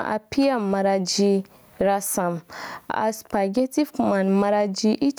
apear m maraji ra sam, a spagetic kuma m mara ji